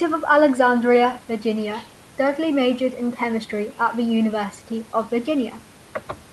of Alexandria, Virginia, Dudley majored in chemistry at the University of Virginia.